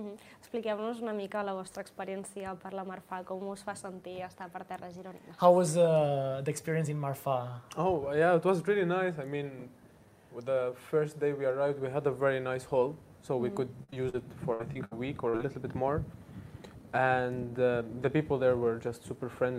-hmm. Expliqueu-nos una mica la vostra experiència per la Marfà, com us fa sentir estar per terra gironina. How was uh, the experience in Marfà? Oh, yeah, it was really nice. I mean, the first day we arrived, we had a very nice hall, so we mm -hmm. could use it for, I think, a week or a little bit more. and uh, the people there were just super friendly.